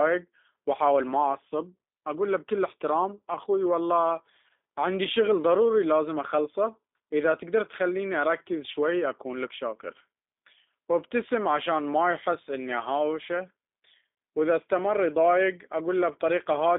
رايق وأحاول ما أعصب، أقول له بكل احترام: "أخوي، والله عندي شغل ضروري لازم أخلصه، إذا تقدر تخليني أركز شوي أكون شاكر لك." وأبتسم عشان ما يحس إني أهاوشه. وإذا استمر يضايق، أقول له بطريقة